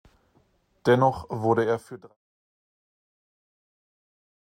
Dennoch wurde er für drei Spiele in der ungarischen Nationalmannschaft